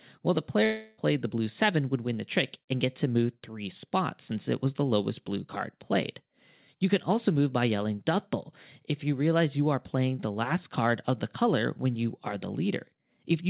Well, the player played the blue 7 would win the trick and get to move three spots since it was the lowest blue card played. You can also move by yelling Datto if you realize you are playing the last card of the color when you are the leader. If